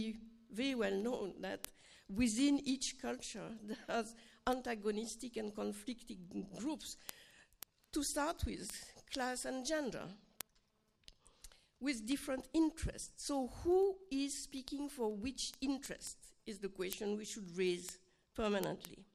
we very well known that within each culture there are antagonistic and conflicting groups. To start with, class and gender, with different interests. So who is speaking for which interest is the question we should raise permanently.